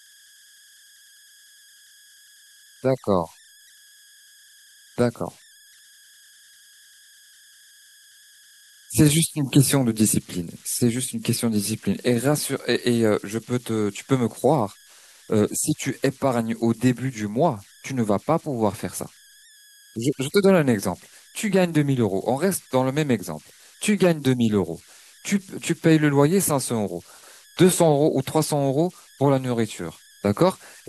D'accord, d'accord. C'est juste une question de discipline. C'est juste une question de discipline. Et rassure, et, et, euh, je peux te, tu peux me croire, euh, si tu épargnes au début du mois, tu ne vas pas pouvoir faire ça. Je, je te donne un exemple. Tu gagnes 2000 euros. On reste dans le même exemple. Tu gagnes 2000 euros. Tu, tu payes le loyer 500 euros. 200 euros ou 300 euros pour la nourriture. D'accord?